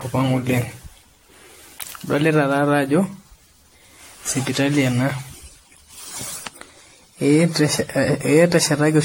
ang oleng adolita taadoi ajo sipitali ena ee etashitaki